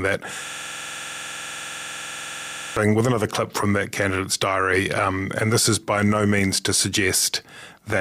that. something, with another clip from that candidate's diary, um, and this is by no means to suggest